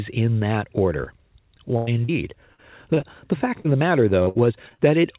in that order? Why indeed? The, the fact of the matter, though, was that it